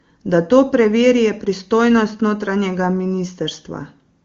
Da to preveri, je pristojnost notranjega ministrstva.